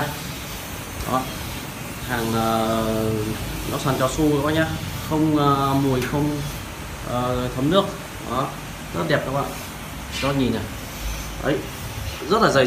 Đó Hàng uh, à, lót sàn cao su các bác nhá Không uh, mùi không uh, thấm nước Đó Rất đẹp các bạn Cho nhìn này Đấy Rất là dày